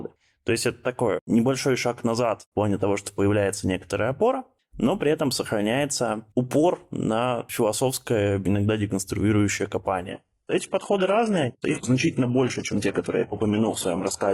То есть это такой небольшой шаг назад в плане того, что появляется некоторая опора, но при этом сохраняется упор на философское, иногда деконструирующее копание. Эти подходы разные, их значительно больше, чем те, которые я упомянул в своем рассказе